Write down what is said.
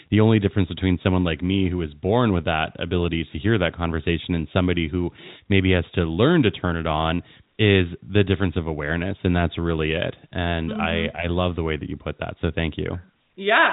the only difference between someone like me who is born with that ability to hear that conversation and somebody who maybe has to learn to turn it on is the difference of awareness and that's really it. And mm-hmm. I I love the way that you put that. So thank you. Yeah,